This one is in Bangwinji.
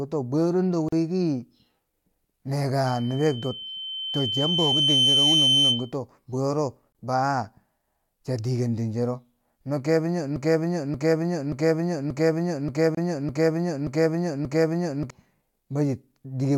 to bwe wureno wike neke nube dur, to chiyan bou ki dencero wulom, wulom ki to bwe wuro baa chiya tikum dencero, no kebo nyori mweri diker